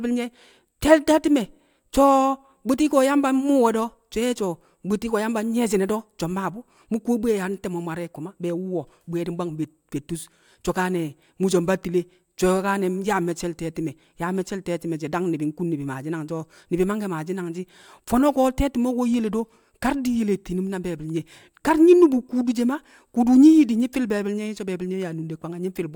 nye̱ she̱ te̱ti̱me̱ so̱ bu̱ti̱ ko̱ Yamba mmu̱u̱ we̱ de̱ o̱ so̱ nye̱ so̱ bu̱ti̱ ko̱ Yamba nyi̱ye̱ shi̱ne̱ de̱ do̱, so̱ mmaa bu̱. Mu̱ kuwo bwi̱ye̱ yaa nte̱mo̱ mware̱ a koma be̱e̱ nwu̱wo̱, bwi̱ye̱ di̱ mbwang fettus so̱kane̱ mu̱ so̱ mbattile, so̱ kaane̱ nyaa me̱cce̱l te̱ti̱me̱. Yaa me̱cce̱l te̱ti̱me̱ she̱ dang ni̱bi̱ nkun ni̱bi̱ maashi̱ nangshi̱ o̱? Ni̱bi̱ mankgke̱ maashi̱ nangshi̱, fo̱no̱ ko̱ te̱ti̱me̱ ko̱ nyele do kar di̱ nyeleti nyi̱nu̱m na be̱e̱bi̱l nye̱ kar nyi̱ nu̱bu̱ kuudu she̱ maa di̱ nyi̱ nyi̱ nyi̱ fi̱l be̱e̱bi̱l nye̱ nyi̱ so̱ be̱e̱bi̱l nye̱ yaa nunde kwange̱, nyi̱ mfi̱l